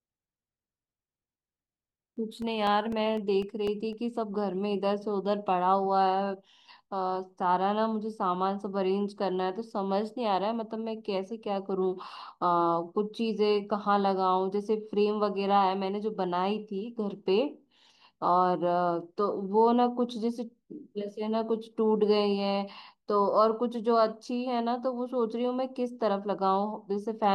कुछ नहीं यार मैं देख रही थी कि सब घर में इधर से उधर पड़ा हुआ है अ, सारा ना मुझे सामान सब अरेंज करना है तो समझ नहीं आ रहा है मतलब मैं कैसे क्या करूं अ, कुछ चीजें कहाँ लगाऊं जैसे फ्रेम वगैरह है मैंने जो बनाई थी घर पे और अ, तो वो ना कुछ जैसे जैसे ना कुछ टूट गई है तो और कुछ जो अच्छी है ना तो वो सोच रही हूँ मैं किस तरफ लगाऊं जैसे